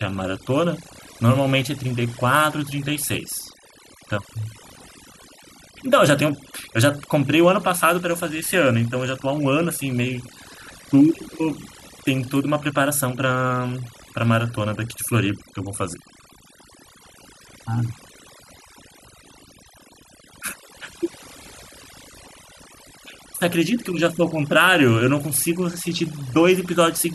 é a maratona, normalmente é 34, 36. Então, eu já tenho, eu já comprei o ano passado para eu fazer esse ano, então eu já tô há um ano assim, meio tudo, tô- tem toda uma preparação para para maratona daqui de Floripa que eu vou fazer. Ah. Você acredita que eu já sou ao contrário? Eu não consigo assistir dois episódios